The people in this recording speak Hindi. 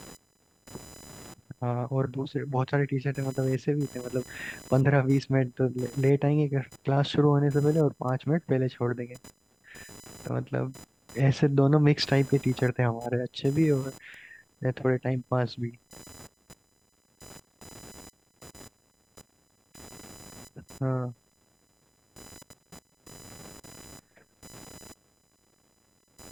हाँ और दूसरे बहुत सारे टीचर थे मतलब ऐसे भी थे मतलब पंद्रह बीस मिनट तो ले, लेट आएंगे क्लास शुरू होने से पहले और पाँच मिनट पहले छोड़ देंगे तो मतलब ऐसे दोनों मिक्स टाइप के टीचर थे हमारे अच्छे भी और थोड़े टाइम पास भी हाँ